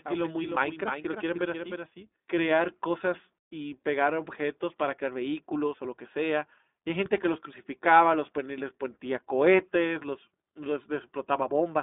a un estilo muy Minecraft, si lo quieren ver así, crear cosas y pegar objetos para crear vehículos o lo que sea. Y hay gente que los crucificaba, los les ponía cohetes, los, los, explotaba bombas,